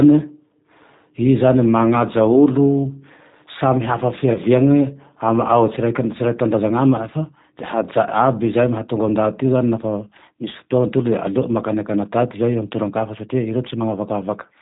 i zane manaja olo samy hafa fiaviagne ama ao. Tsy raike tanindrazana aminy fa le hajae aby zay mahatonga ndaty io zane e lafa misy fotoany le aleony makany Kanada toy zay amy toera-kafa satrie ireo tsy manavakavaky,